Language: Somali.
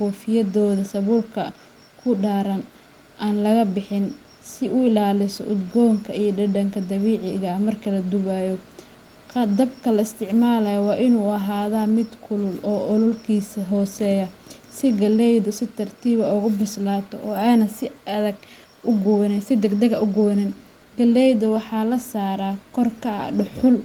koofiyadooda sabulka ku dahaaran aan laga bixin, si ay u ilaaliso udgoonka iyo dhadhanka dabiiciga ah marka la dubayo. Dabka la isticmaalo waa inuu ahaadaa mid kulul oo ololkiisa hooseeyo, si galleydu si tartiib ah ugu bislaato oo aanay si degdeg ah u guban. Galleyda waxa la saaraa kor ka ah dhuxul